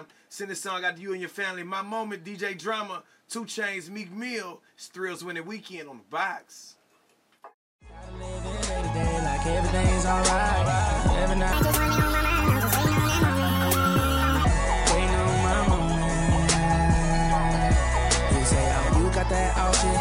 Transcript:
Send this song out to you and your family. My moment, DJ Drama, 2 Chainz, Meek Mill. It's Thrills Winning Weekend on the box. Everything's alright. Every night, just one thing on my mind. I'm just waiting on that moment.